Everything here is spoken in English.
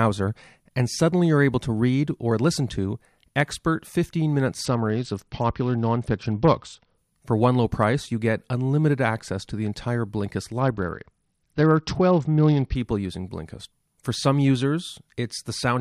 browser and suddenly you're able to read or listen to expert 15 minute summaries of popular nonfiction books. For one low price, you get unlimited access to the entire Blinkist library. There are 12 million people using Blinkist. For some users, it's the